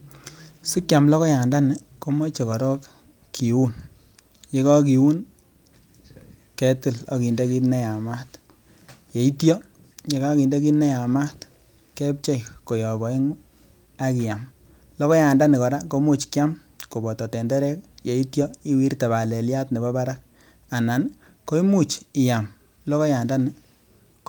Sikiam lokoyandani komoche korok kiiun, yekokiuun ketil akinde kiit neyamaat, yeityo yekakinde kiit neyamat kepchei koyob oengu akyama, lokoyandani kora kimuuch kiam koboto tenderek yeityo iwirtee baleliat nebo barak anan koimuch iyam lokoyandani